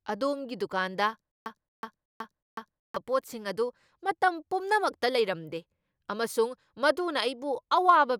ꯑꯗꯣꯝꯒꯤ ꯗꯨꯀꯥꯟꯗ ꯄꯣꯠꯁꯤꯡ ꯑꯗꯨ ꯃꯇꯝ ꯄꯨꯝꯅꯃꯛꯇ ꯂꯩꯔꯝꯗꯦ ꯑꯃꯁꯨꯡ ꯃꯗꯨꯅ ꯑꯩꯕꯨ ꯑꯋꯥꯕ